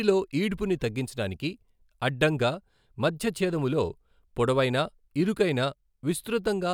ఈడ్పుని తగ్గించడానికి అడ్డంగా మధ్యచ్ఛేదములో పొడవైన, ఇరుకైన, విస్తృతంగా,